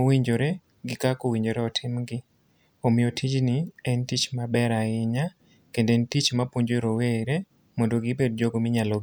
kumowinjore gi kakowinjore otim gi. Omiyo tijni en tich maber ahinya, kendo en tich mapuonjo rowere mondo gibed jogo minyalo